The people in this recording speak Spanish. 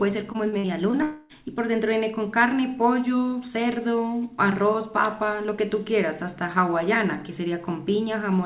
puede ser como en media luna y por dentro viene con carne, pollo, cerdo, arroz, papa, lo que tú quieras, hasta hawaiana, que sería con piña, jamón